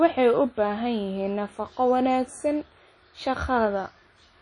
waxay u baahan yihiin nafaqo wanaagsan shaqada.